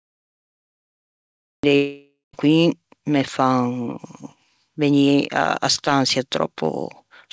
barcoin me fan vegnî a stançia tròppo